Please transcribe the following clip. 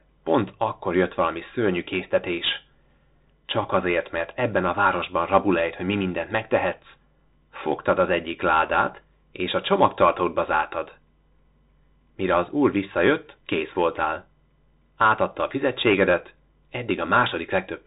pont akkor jött valami szörnyű késztetés. Csak azért, mert ebben a városban rabulejt, hogy mi mindent megtehetsz, fogtad az egyik ládát, és a csomagtartódba zártad. Mire az úr visszajött, kész voltál. Átadta a fizetségedet, eddig a második legtöbb